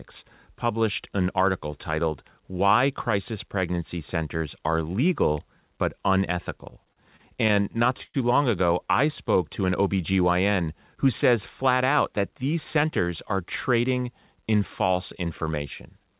published an article titled Why Crisis Pregnancy Centers Are Legal But Unethical. And not too long ago, I spoke to an OBGYN who says flat out that these centers are trading in false information.